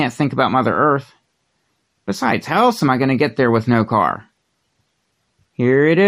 think about Mother Earth. Besides, how else am I going to get there with no car? Here it